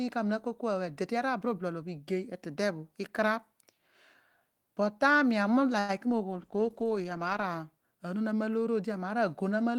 kami makol kua kooy kooy amear agona akoor